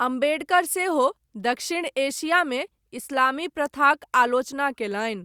अम्बेडकर सेहो, दक्षिण एशियामे इस्लामी प्रथाक आलोचना कयलनि।